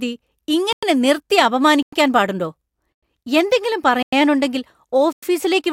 ഇങ്ങനെ നിർത്തി അപമാനിക്കാൻ പാടുണ്ടോ; എന്തെങ്കിലും പറയാനുണ്ടെങ്കിൽ ഓഫീസിലേക്ക്